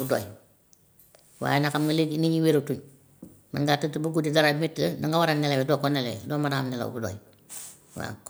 bu doy. Waaye nag xam nga léegi nit ñi wératuñ, mën ngaa tëdd ba guddi dara metti la na nga war a nelawee doo ko nelawee, doo mën a am nelaw bu doy waaw